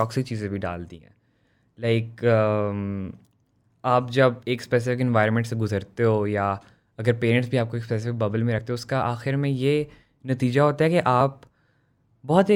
toxic चीज़ें भी डाल दी हैं लाइक like, um, आप जब एक स्पेसिफिक इन्वायरमेंट से गुजरते हो या अगर पेरेंट्स भी आपको एक स्पेसिफिक बबल में रखते हो उसका आखिर में ये नतीजा होता है कि आप बहुत